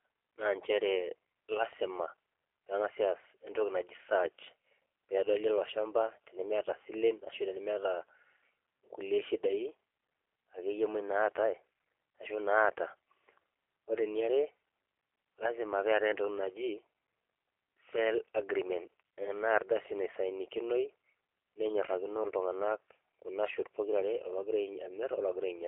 na nchere lasima pengasi aas entoki naji search pedoli ilo shamba tenemeata silen ashutenemeeta nkulie shidai akeyie naatae ashu naata ore enkaeeare lasima peetae entoki naji sell agreement enardasi naisiginikinoi nenyorakino ltunganak nchot pokira enaalo nagira amir ologieallra